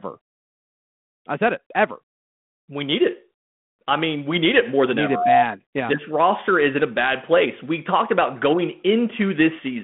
ever. I said it, ever. We need it. I mean, we need it more than need ever. bad. Yeah. This roster is in a bad place. We talked about going into this season,